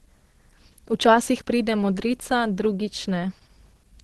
Včasih pride modrica, drugič ne.